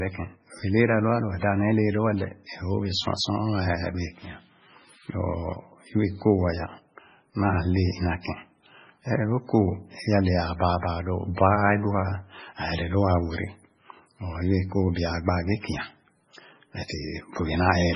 kpɛgɛrɛkẽn. É leera lõ, ã dãp nee lee lóó àlɛ ẽ o'bee sua sor ẽ'ẽ béẽ kia. So, yibẽkooh aya naa lee m'meh kẽn. Ere lóó kooh é aye ãã băă băă lõõ, băă e'lo'a; ere lõõ ãã were. Mm yibe kooh bi'a gbaa ghe kia, but'i kpugi naa ee